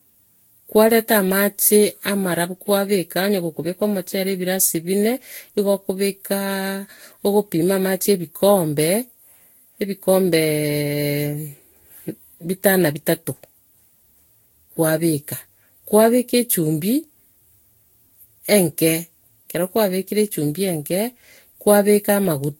kwareta amache amarabu kwabeka, onya gokobeka omochere ebirasi binee, nigo okobekaa ogopima amache ebikombe, ebikombe bi- bitana bitato kwabeka. Kwabeka echumbi, enke. Ekero kwabekire echumbi enke, kwabeka amaguta,